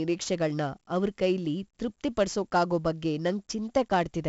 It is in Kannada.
ನಿರೀಕ್ಷೆಗಳ್ನ ಅವ್ರ್‌ ಕೈಲಿ ತೃಪ್ತಿಪಡ್ಸೋಕಾಗೋ ಬಗ್ಗೆ ನಂಗ್‌ ಚಿಂತೆ ಕಾಡ್ತಿದೆ.